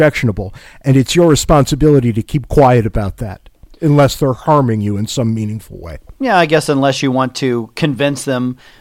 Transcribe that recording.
objectionable and it's your responsibility to keep quiet about that unless they're harming you in some meaningful way. Yeah, I guess unless you want to convince them